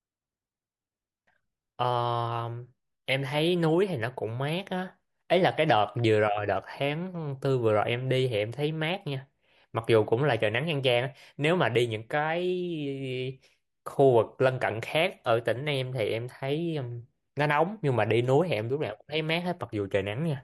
Ờ, em thấy núi thì nó cũng mát á. Ấy là cái đợt vừa rồi, đợt tháng tư vừa rồi em đi thì em thấy mát nha. Mặc dù cũng là trời nắng chang chang á. Nếu mà đi những cái khu vực lân cận khác ở tỉnh em thì em thấy um, nó nóng. Nhưng mà đi núi thì em lúc nào cũng thấy mát hết mặc dù trời nắng nha.